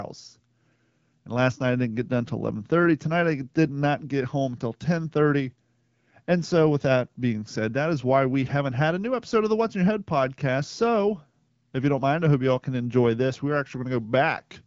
house and last night I didn't get done till 11:30. Tonight I did not get home till 10:30. And so with that being said, that is why we haven't had a new episode of the What's in Your Head podcast. So, if you don't mind, I hope you all can enjoy this. We're actually going to go back